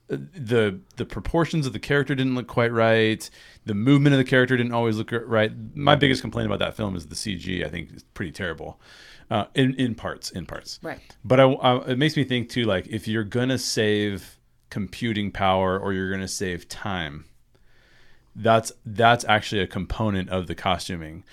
the the proportions of the character didn't look quite right. The movement of the character didn't always look right. My biggest complaint about that film is the CG. I think is pretty terrible, uh, in in parts, in parts. Right. But I, I, it makes me think too. Like if you're gonna save computing power or you're going to save time that's that's actually a component of the costuming